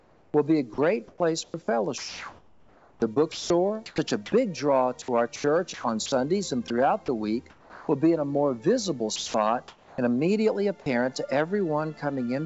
will be a great place for fellowship. The bookstore, such a big draw to our church on Sundays and throughout the week, will be in a more visible spot and immediately apparent to everyone coming into